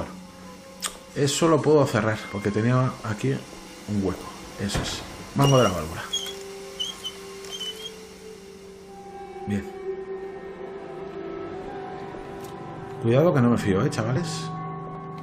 Bueno. Eso lo puedo cerrar, porque tenía aquí un hueco. Eso es. Mango de la válvula. Bien. Cuidado que no me fío, ¿eh, chavales?